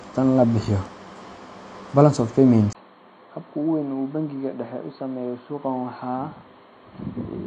tan la bixiyo balance of payments. Habka ugu weyn ee uu Bangiga Dhexe u sameeyo suuqan waa